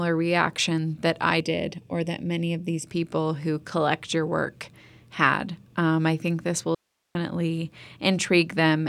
reaction that i did or that many of these people who collect your work had um, I think this will definitely intrigue them